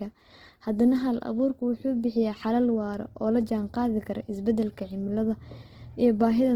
hadana hal abuurkau wuxuu bixiyaa xalal waaro oo lajaan qaadi karo isbadelka cimilada iyo baahida